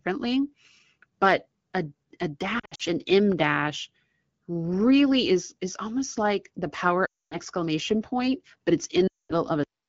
differently but a dash, an em dash, really is is almost like the power exclamation point, but it's in middle of a